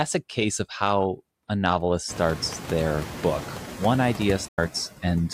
case of how a novelist starts their book, one idea starts and